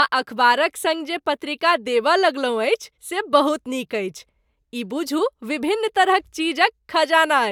अखबारक सङ्ग जे पत्रिका देबऽ लगलहुँ अछि से बहुत नीक अछि। ई बुझू विभिन्न तरहक चीज क खजाना